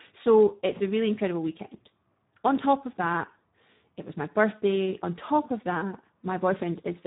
so it's a really incredible weekend on top of that it was my birthday on top of that my boyfriend is